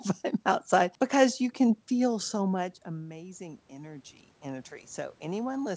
I'm outside because you can feel so much amazing energy in a tree. So anyone listening,